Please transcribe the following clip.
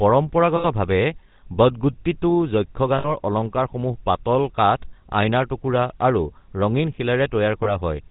পৰম্পৰাগতভাৱে, বদগুটিট্টু যক্ষগানৰ অলংকাৰসমূহ পাতল কাঠ, আইনাৰ টুকুৰা, আৰু ৰঙীন শিলেৰে তৈয়াৰ কৰা হয়।